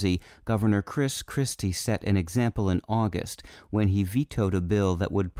Governor Chris Christie set an example in August when he vetoed a bill that would